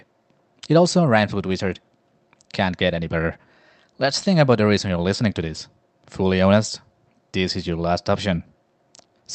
It also rhymes with wizard. Can't get any better. Let's think about the reason you're listening to this. Fully honest, this is your last option.